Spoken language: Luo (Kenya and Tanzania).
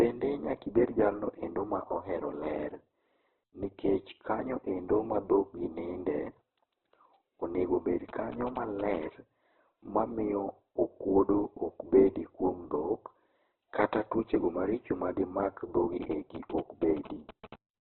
Bende nyaka ibed jalno no endo ma ohero ler. Nikech kanyo endo ma dhog ni ninde, onegobed kanyo maler mamiyo okuodo ok bedo kuom dhok , kata tuoche marich madimak dhgo eko ok bedi.